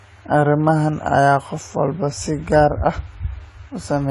Arrimahan ayaa qof walba si gaar ah u saameeya.